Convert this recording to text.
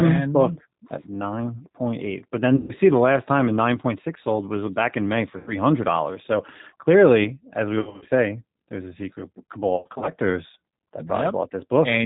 it, book at 9.8 but then see the last time a 9.6 sold was back in may for $300 so clearly as we always say there's a secret cabal collectors that probably yep. bought this book. And